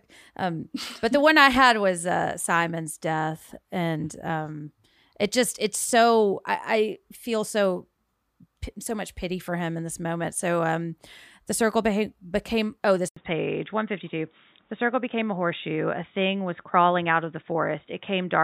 Um, but the one I had was uh, Simon's death, and um, it just it's so I, I, feel so so much pity for him in this moment. So um, the circle beha- became oh, this is page one fifty two. The circle became a horseshoe. A thing was crawling out of the forest. It came